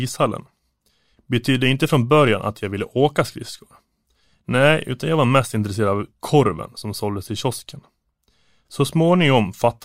ishallen betydde inte från början att jag ville åka skridskor. Nej, utan jag var mest intresserad av korven som såldes i kiosken. Så småningom fattade